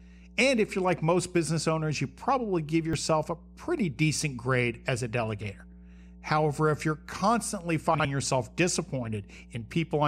And if you're like most business owners, you probably give yourself a pretty decent grade as a delegator. However, if you're constantly finding yourself disappointed in people on